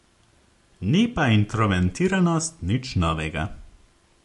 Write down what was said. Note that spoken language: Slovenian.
Ni pa introvertiranost nič novega.